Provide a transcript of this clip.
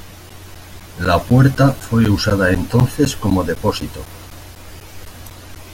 La puerta fue usada entonces como depósito.